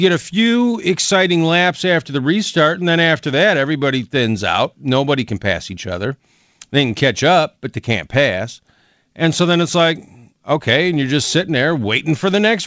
get a few exciting laps after the restart, and then after that everybody thins out. Nobody can pass each other. They can catch up, but they can't pass, and so then it's like okay, and you're just sitting there waiting for the next